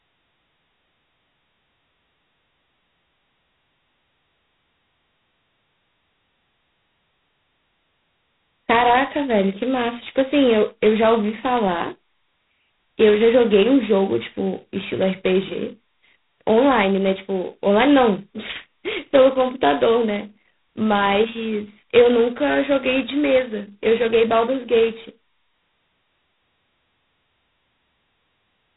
Caraca, velho, que massa. Tipo assim, eu, eu já ouvi falar, eu já joguei um jogo, tipo, estilo RPG, online, né? Tipo, online não, pelo computador, né? Mas eu nunca joguei de mesa. Eu joguei Baldur's Gate.